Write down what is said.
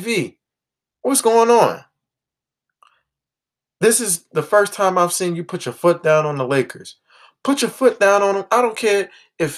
V, what's going on? This is the first time I've seen you put your foot down on the Lakers. Put your foot down on them. I don't care if